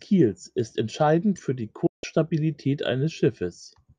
Kiels ist entscheidend für die Kursstabilität eines Schiffes.